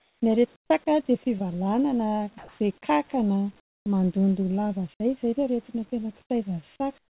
Ny aretin-tsaka dia fivalanana, be kankana, mandondoa lava izay, izay ny aretina tena mpitaiza ny saka.